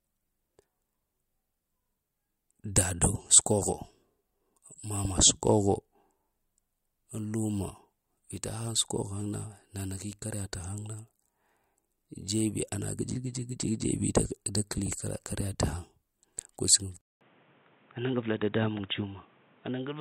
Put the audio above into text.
daɗah səkwaho, mama səkwaho n uma vitahaŋ skwahu na, nanehi karya tahaŋ na dzebi anna gəji gəji-gəji dzebi da kəl t karya tahaŋ ko ko sebɗa ana ɗavla ɗaɗamug juma, ana ŋvla